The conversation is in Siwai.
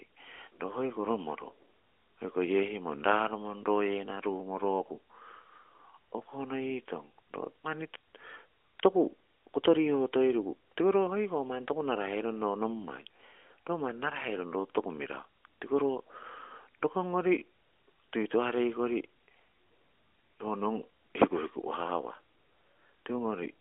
ro hoiko romoro, hoiko yehimon raromong, royena, rumo, roku, o'konoyitong manni toku koto rihotoiriku tiko ro hoiko manni toku naraherong ro nommai, ro manni naraherong ro toku mirahu. Tiko ro rokongori tuituhareikori ho nong hikuhiku' hawah. Tiwongori